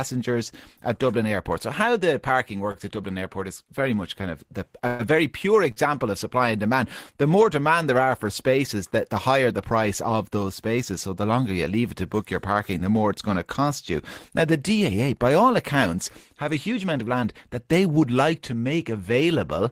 passengers at Dublin Airport. So, how the parking works at Dublin Airport is very much kind of the, a very pure example of supply and demand. The more demand there are for spaces, that the higher the price of those spaces. So, the longer you leave it to book your parking, the more it's going to cost you. Now, the DAA, by all accounts, have a huge amount of land that they would like to make available